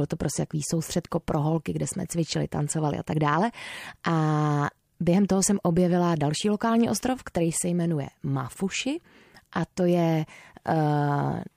to prostě takový soustředko pro holky, kde jsme cvičili, tancovali a tak dále. A během toho jsem objevila další lokální ostrov, který se jmenuje Mafushi a to je Eh,